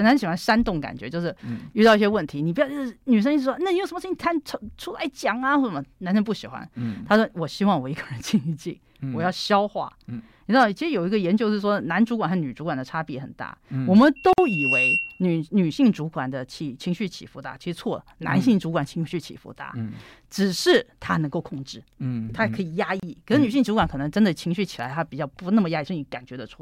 男生喜欢煽动感觉，就是遇到一些问题，你不要就是女生一直说，那你有什么事情摊出出来讲啊，或什么？男生不喜欢。嗯，他说我希望我一个人静一静。我要消化，嗯，你知道，其实有一个研究是说，男主管和女主管的差别很大。我们都以为女女性主管的起情绪起伏大，其实错了，男性主管情绪起伏大，嗯，只是他能够控制，嗯，他可以压抑，可是女性主管可能真的情绪起来，他比较不那么压抑，所以你感觉得出